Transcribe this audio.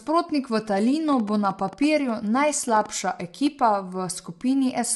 Nasprotnik v Talinu bo na papirju najslabša ekipa v skupini